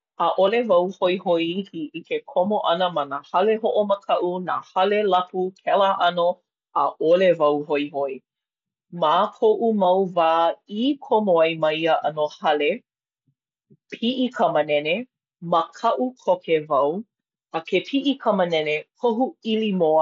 ʻAʻole wau hoihoi iki i ke komo ʻana ma nā hale hoʻomakaʻu, nā hale lapu, kēlā ʻano, ʻaʻole wau hoihoi. Ma koʻu mau wā i komo ai ma ia ʻano hale, Piʻi ka manene, makaʻu koke wau, a ke piʻi ka manene kohu ʻili moa